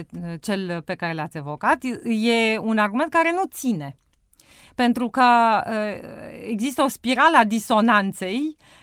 uh, cel pe care l-ați evocat, e un argument care nu ține pentru că ă, există o spirală a disonanței